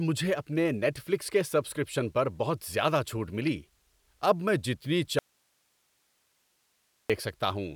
مجھے اپنے Netflix کے سبسکرپشن پر بہت زیادہ چھوٹ ملی۔ اب میں جتنی دیکھ سکتا ہوں۔